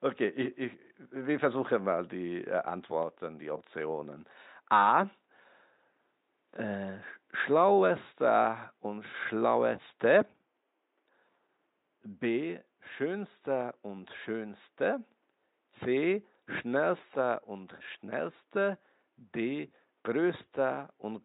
okay, ich, ich, wir versuchen mal die äh, Antworten, die Optionen. A. Äh, schlauester und schlaueste. B. Schönster und schönste. C. Schnellster und schnellste. D. Größter und